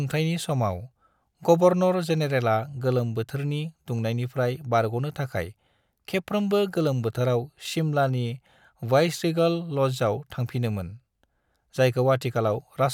खुंथायनि समाव, गवर्नर-जेनेरेलआ गोलोम बोथोरनि दुंनायनिफ्राय बारग'नो थाखाय खेबफ्रोमबो गोलोम बोथोराव शिमलानि वाइसरीगल लजआव थांफिनोमोम, जायखौ आथिखालाव